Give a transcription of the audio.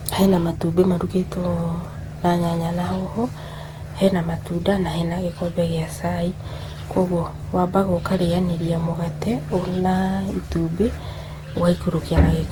hena matumbĩ marugĩtwo na nyanya na hoho, hena matunda, na hena gĩkombe gĩa cai, kuoguo wambaga ũkarĩanĩria mũgate na itumbĩ, ũgaikũrũkia na